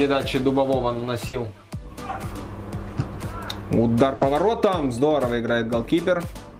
передачи Дубового наносил. Удар поворотом. Здорово играет голкипер.